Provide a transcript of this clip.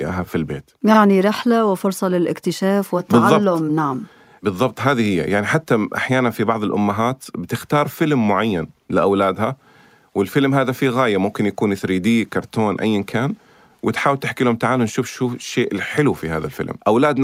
إياها في البيت يعني رحلة وفرصة للاكتشاف والتعلم بالضبط. نعم بالضبط هذه هي يعني حتى أحيانا في بعض الأمهات بتختار فيلم معين لأولادها والفيلم هذا فيه غاية ممكن يكون 3 دي كرتون أيا كان وتحاول تحكي لهم تعالوا نشوف شو الشيء الحلو في هذا الفيلم أولادنا